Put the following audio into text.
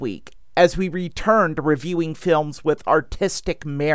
week as we return to reviewing films with artistic merit